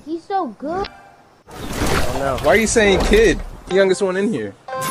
He's so good. Oh no. Why are you saying kid? youngest one in here.